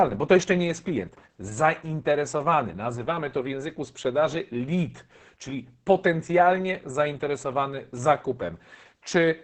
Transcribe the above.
bo to jeszcze nie jest klient, zainteresowany, nazywamy to w języku sprzedaży lead, czyli potencjalnie zainteresowany zakupem. Czy